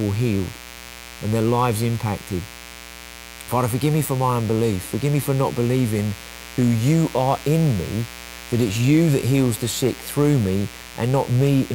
healed and their lives impacted. Father, forgive me for my unbelief. Forgive me for not believing who you are in me that it's you that heals the sick through me and not me in